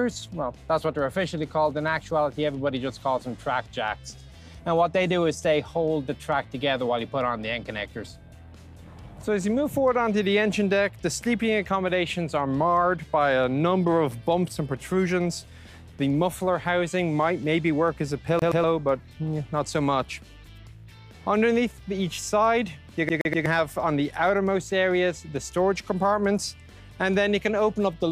Well, that's what they're officially called. In actuality, everybody just calls them track jacks. And what they do is they hold the track together while you put on the end connectors. So as you move forward onto the engine deck, the sleeping accommodations are marred by a number of bumps and protrusions. The muffler housing might maybe work as a pillow, but not so much. Underneath each side, you're have on the outermost areas, the storage compartments, and then you can open up the